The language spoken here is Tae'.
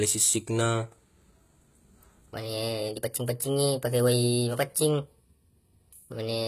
sisikna mane dipaccing paccingi dipake wai mapaccing mane